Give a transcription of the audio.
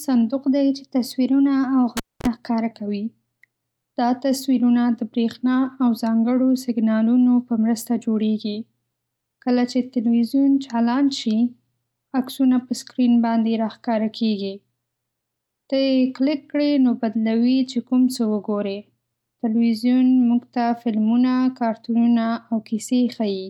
صندوق دی چې تصویرونه او ښکاره کوي. دا تصویرونه د برېښنا او ځانګړو سیګنالونو په مرسته جوړېږي. کله چې تلویزیون چالان شي، عکسونه په سکرین باندې راښکاره کېږي. ته یې کليک کړې، نو بدلوي چې کوم څه وګورې. تلویزیون موږ ته فلمونه، کارتونونه او کیسې ښيي.